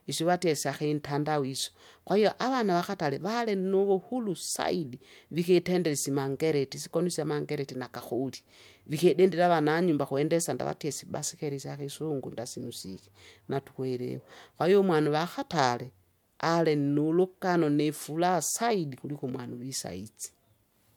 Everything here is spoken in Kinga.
usuvatie syakintandao isyo. Kwahiyo avana vakatale valinuvuhulu saidi, vikitendere isimangele, itsikonusa amangeleti nakakuli. Vikie dendila avana anyumba kwendesa andavatie sibasikeli syakisungu ndasinu siki natukwelewa, kwahiyo umwana uvakatale, alinulugano nifuraha saidi kuliko umwana uvusiizi.